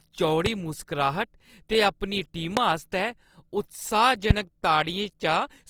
चौड़ी मुसकराह्ट ते अपनी टीमा आस्तै उत्साहजनक ताड़ियें चा